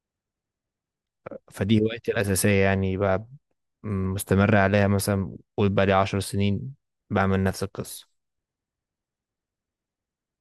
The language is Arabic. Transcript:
فدي هوايتي الاساسيه يعني بقى م- مستمر عليها مثلا قول بقالي عشر سنين بعمل نفس القصة